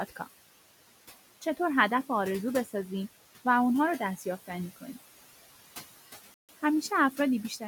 چطور هدف و آرزو بسازیم و اونها رو دستیافتنی کنیم. همیشه افرادی بیشترین